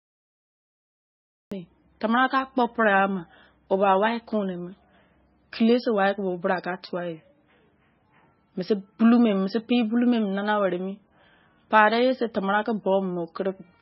se, me. tamarau ke akpo pere am, oba wai kon neme, kile se ko wai obra ka tu waye. me se peiboulou me emu nana were emi. pade ye se, tamarau ke bu mu me. okere